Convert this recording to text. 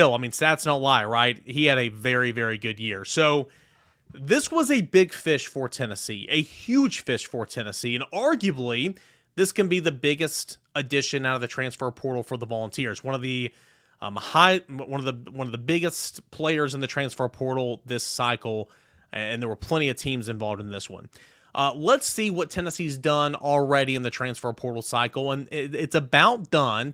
I mean, stats don't lie, right? He had a very, very good year. So this was a big fish for Tennessee, a huge fish for Tennessee, and arguably this can be the biggest addition out of the transfer portal for the Volunteers. One of the um, high, one of the one of the biggest players in the transfer portal this cycle, and there were plenty of teams involved in this one. Uh, let's see what Tennessee's done already in the transfer portal cycle, and it, it's about done